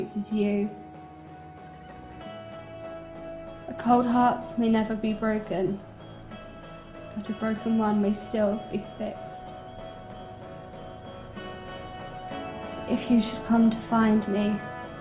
reaches you. A cold heart may never be broken, but a broken one may still be fixed. If you should come to find me,